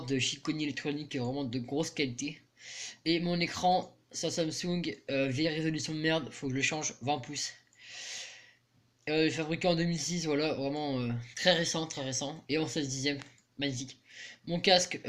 de Electronics électronique est vraiment de grosse qualité. Et mon écran, ça Samsung, vieille résolution de merde, faut que je le change, 20 pouces. Euh, fabriqué en 2006, voilà, vraiment euh, très récent, très récent. Et en 16 dixième, magnifique. Mon casque,